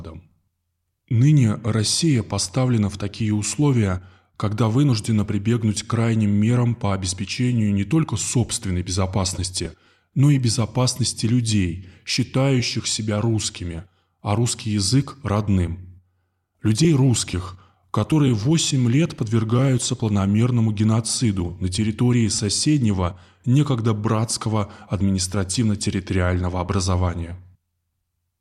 Ныне Россия поставлена в такие условия, когда вынуждена прибегнуть к крайним мерам по обеспечению не только собственной безопасности – но и безопасности людей, считающих себя русскими, а русский язык – родным. Людей русских, которые 8 лет подвергаются планомерному геноциду на территории соседнего, некогда братского административно-территориального образования.